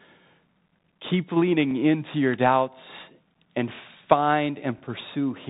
Keep leaning into your doubts and find and pursue